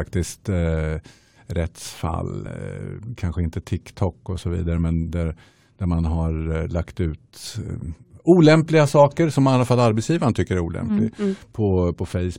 faktiskt eh, rättsfall. Eh, kanske inte TikTok och så vidare men där, där man har lagt ut olämpliga saker som i alla fall arbetsgivaren tycker är olämplig mm. mm. På, på Facebook